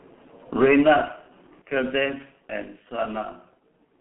Raynard Kandace and Shana